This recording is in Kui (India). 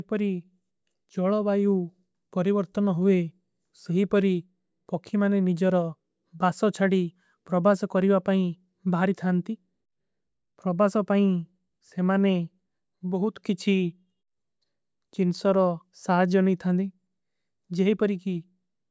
ପରୀ ଜଡା ଵାଯୂ ପରିଵର୍ତନ ହୁଏ ସହୀ ପରୀ ପକ୍ଖୀ ମାନେ ନିଜର। ବାସୋ ଛଡୀ ପ୍ରଭାସ କରିଵା ପାଇଂ ଭାରୀ ଥାନତୀ ପ୍ରଭାସ ପାଇଂ ସେ। ମାନେ ବହୁତ କିଛୀ ଚିଂସର ସାଜ ଜନୀ ଥାନେ ଜେ ପରୀ କୀ